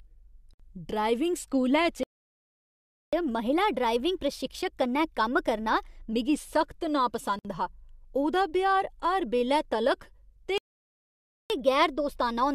Driving स्कूलै च महिला ड्राइविंग प्रशिक्षक कन्नै कम्म करना मिगी सख्त नापसंद हा। ओह्दा ब्यहार हर बेल्लै तलख ते गैर दोस्ताना